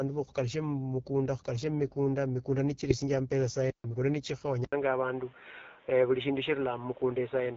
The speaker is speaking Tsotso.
avandu endi khukalushe mukunda khukalushi mumikunda nicho chikhonyanga avandu. Vuli shindu shirulanga mukunda saino.